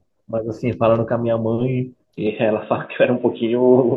Mas assim, falando com a minha mãe, ela fala que eu era um pouquinho